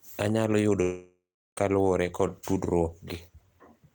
anyalo yudo kaluwore kod tudruokgi